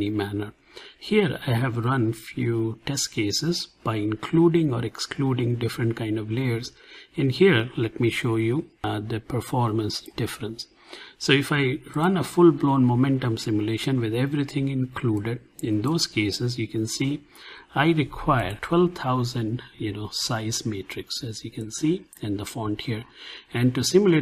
manner here i have run few test cases by including or excluding different kind of layers and here let me show you uh, the performance difference so if i run a full-blown momentum simulation with everything included in those cases you can see I require 12,000 you know size matrix as you can see in the font here and to simulate